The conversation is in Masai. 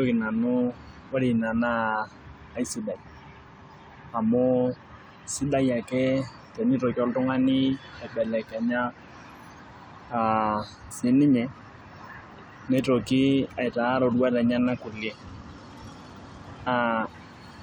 nanu ore ina na aisidai amu sidai ake enitoki oltungani aibelekenya sininye nitoki aitaa roruat enyenak kulie,